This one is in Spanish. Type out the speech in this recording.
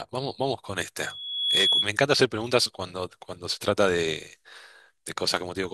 vamos, vamos con esta. Eh, cu- me encanta hacer preguntas cuando, cuando se trata de, de cosas, como te digo,